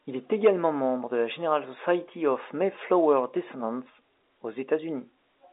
Il est également membre de la General Society of Mayflower Descendants aux États-Unis.